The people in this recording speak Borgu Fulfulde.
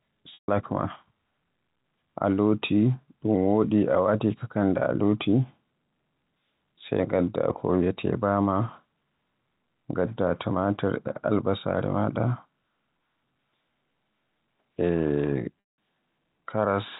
salak ma ɗun wodi, a loti a waɗi kakanda a loti, sey ngadda ko wiyeete bama, ngadda albasare e tumatur maaɗa e karas